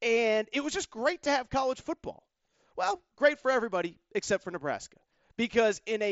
And it was just great to have college football. Well, great for everybody except for Nebraska. Because in a